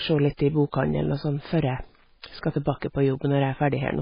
Sjå litt i bokhandelen og sånn, før jeg skal tilbake på jobb når jeg er ferdig her nå.